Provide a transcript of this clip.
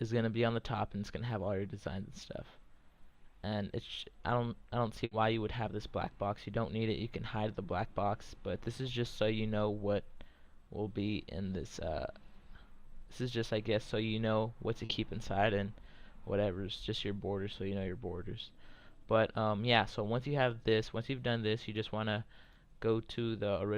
is going to be on the top and it's going to have all your designs and stuff and it's I don't I don't see why you would have this black box you don't need it you can hide the black box but this is just so you know what will be in this uh, this is just I guess so you know what to keep inside and whatever it's just your borders so you know your borders but um, yeah so once you have this once you've done this you just wanna go to the